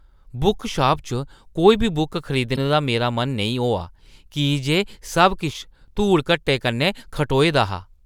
Bookshop च कोई बी बुक खरीदने दा मेरा मन नेईं होआ की जे सब किश धूड़-घट्टे कन्नै खटोए दा हा।